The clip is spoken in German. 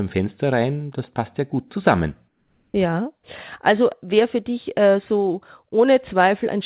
Fenster rein. Das passt ja gut zusammen. Ja, also wäre für dich äh, so ohne Zweifel ein